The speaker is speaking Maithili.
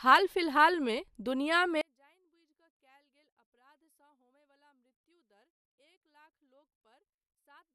हाल फिलहालमे दुनियामे जानिबुझि कऽ कयल गेल अपराधसँ होमय बला मृत्युदर एक लाख लोकपर सात